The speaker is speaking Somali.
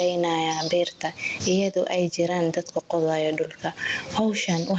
shaqaynaya beerta iyadoo ay jiraan dadka qodaya dhulka. Hawshaan